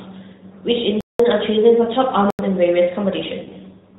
which in turn are chasing for top honours in various competitions